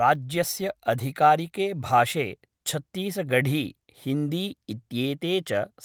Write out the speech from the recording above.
राज्यस्य अधिकारिके भाषे छत्तीसगढ़ी, हिन्दी इत्येते च